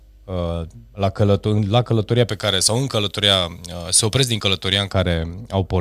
uh, la, călător- la călătoria pe care, sau în călătoria, uh, se opresc din călătoria în care au